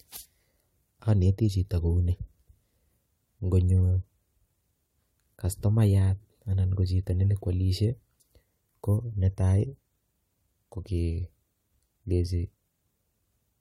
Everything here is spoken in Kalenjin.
Aneti chito kouni ingonyoo kastomayaat anan KO chito nenyokwolisie, ko netai